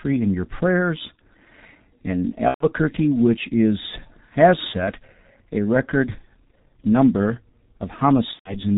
in your prayers. And Albuquerque, which is has set a record number of homicides in